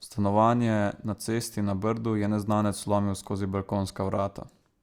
V stanovanje na Cesti na Brdu je neznanec vlomil skozi balkonska vrata.